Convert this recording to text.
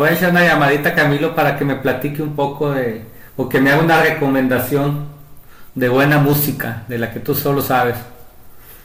voy a echar una llamadita Camilo para que me platique un poco de, o que me haga una recomendación de buena música, de la que tú solo sabes.